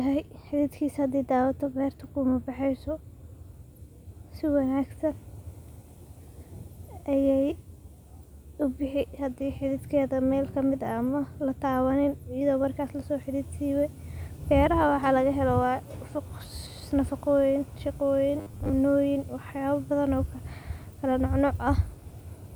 ogahay xididkiisa hadii lataabto mabaxeyso si wanagsan, beeraha waxa laga helo waa nafaqooyin, shaqoyin, cuntooyin, kala nooc nooc ah.